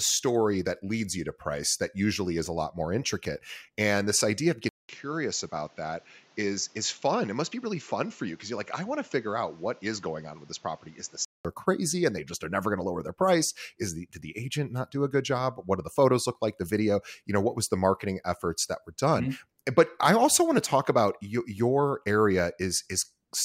story that leads you to price that usually is a lot more intricate. And this idea of getting curious about that is is fun. It must be really fun for you because you're like, I want to figure out what is going on with this property. Is the seller crazy and they just are never going to lower their price? Is the did the agent not do a good job? What do the photos look like? The video, you know, what was the marketing efforts that were done? Mm-hmm but I also want to talk about your, your area is is